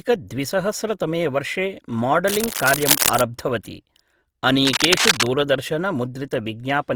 द्विसहस्र तमे वर्षे माड्लिङ्ग् कार्यं आरब्धवती, अनेकेषु दूरदर्शन मुद्रितविज्ञापनेषु